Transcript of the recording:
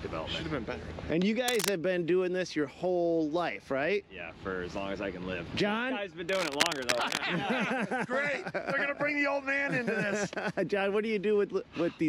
development. Should have been better. And you guys have been doing this your whole life, right? Yeah, for as long as I can live. John? This guy's been doing it longer, though. Great. They're going to bring the old man into this. John, what do you do with, with these